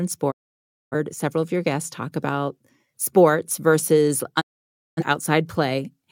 sports. heard several of your guests talk about sports versus outside play.